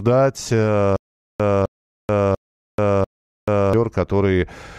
обсуждать э, сестер, которые